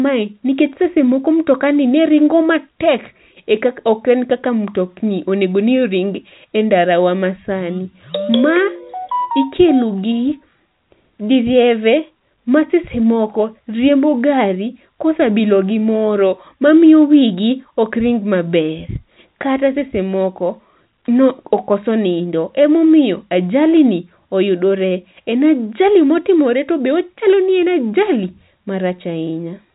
kamae nikech sese moko mtokani ne ringo matek ok en kaka mtokni onego ni ringi e ndarawa masani. Ma ikelo gi direve masese moko riembo gari kosebilo gimoro mamiyo wigi okring maber kata sese moko nokoso nindo emomiyo ajalini oyudore. En ajali motimore to be ochalo ni en ajali marach ahinya.